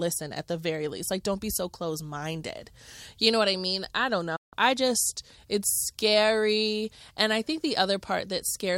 listen at the very least. Like, don't be so close minded. You know what I mean? I don't know. I just, it's scary scary. And I think the other part that scares